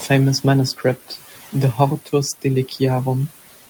famous manuscript, the "Hortus Deliciarum",